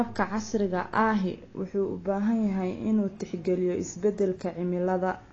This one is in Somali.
casriga ahi wuxuu u baahan yahay inuu tixgeliyo isbeddelka cimilada.